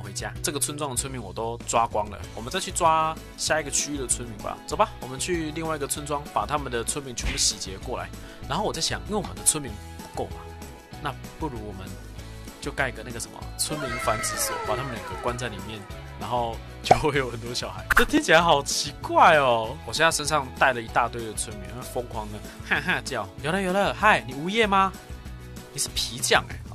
回家，这个村庄的村民我都抓光了，我们再去抓下一个区域的村民吧。走吧，我们去另外一个村庄，把他们的村民全部洗劫过来。然后我在想，因为我们的村民不够嘛，那不如我们就盖一个那个什么村民繁殖所，把他们两个关在里面，然后就会有很多小孩。这听起来好奇怪哦。我现在身上带了一大堆的村民，疯狂的哈哈叫，有了有了，嗨，你无业吗？你是皮匠哎，好